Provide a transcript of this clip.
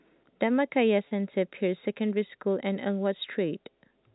Dhammakaya Centre Peirce Secondary School and Eng Watt Street